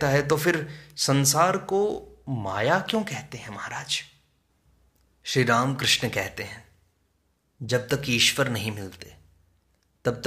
है तो फिर संसार को माया क्यों कहते हैं महाराज श्री राम कृष्ण कहते हैं जब तक ईश्वर नहीं मिलते तब